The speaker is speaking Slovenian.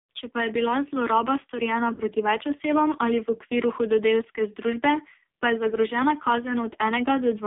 Če pa je bila zloraba storjena proti več osebam ali v okviru hudodelske združbe, pa je zagrožena kazen od enega do